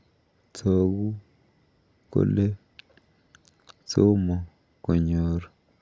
Toogu kole tomo konyor